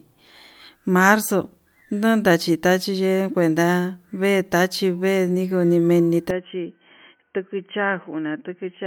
marzo nan tachi tachi ye'e nda vee tachi vee ninguo kuani meni tachi tukucha nguna tukuicha